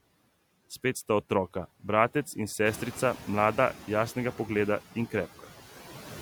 Spet sta otroka, bratec in sestrica, mlada, jasnega pogleda in krepka.